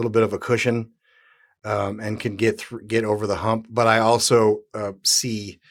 bit of a cushion um, and can get th- get over the hump, but I also uh, see